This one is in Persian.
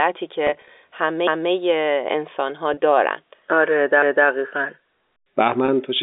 که همه انسان ها دارن آره دقیقا بهمن تو چی